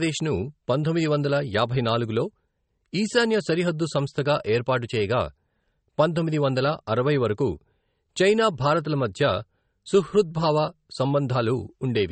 ప్రదేశ్ను పంతొమ్మిది వందల యాభై నాలుగులో ఈశాన్య సరిహద్దు సంస్థగా ఏర్పాటు చేయగా, పంతొమ్మిది వందల అరవై వరకు చైనా భారత్ల మధ్య సుహృద్భావ సంబంధాలు ఉండేవి.